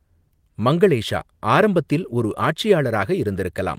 மங்களேஷா ஆரம்பத்தில் ஒரு ஆட்சியாளராக இருந்திருக்கலாம்.